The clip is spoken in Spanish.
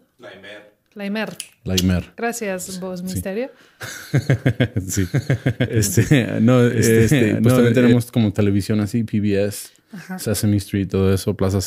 Laimer. Imer. Gracias, vos, Misterio. sí. Este, no, este, pues también tenemos como televisión así, PBS, Sesame Street, todo eso, Plaza